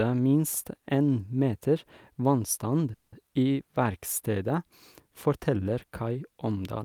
minst én meter vannstand i verkstedet, forteller Kai Omdal.